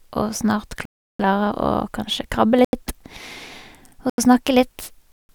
Og snart klarer å kanskje krabbe litt og snakke litt,